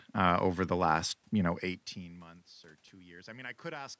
uh, over the last, you know, 18 months or two years? I mean, I could ask,